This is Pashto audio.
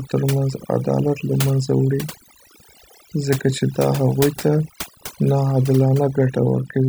تر منځ عدالت له منځه وړي، ځکه چې دا هغوی ته ناعادلانه ګټه ورکوي